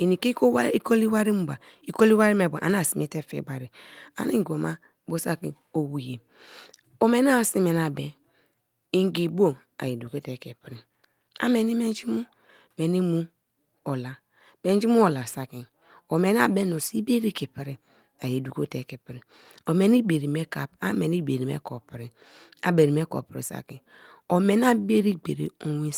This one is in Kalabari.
inic ke ikolic wari mu ba ikdi wari be mo ani sme te fubari ani nghibo ma bo saki owuye oweni asin meni a be ngi bo aya duko te ke i pri a misic menhji mu meni mu ola menji mu ola saki o meni a bee mihniso i bere kepri a ye duko te kei pri o meni bere me ke a meni bere me ko pri a bere me ke pri saki o meni a bere gberi owin